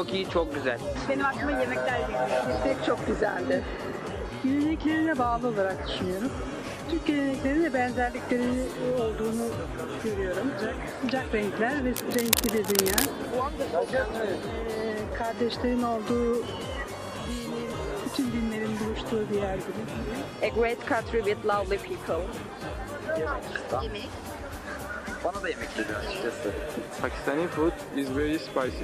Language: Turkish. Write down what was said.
çok iyi, çok güzel. Benim aklıma yemekler geliyor. Yemek çok güzeldi. Geleneklerine bağlı olarak düşünüyorum. Türk gelenekleri de benzerlikleri olduğunu görüyorum. Sıcak, sıcak renkler ve renkli bir dünya. Ee, kardeşlerin olduğu Bütün dinlerin buluştuğu bir A great country with lovely people. Yemek. Yemek. Bana da yemek geliyor açıkçası. Pakistani food is very spicy.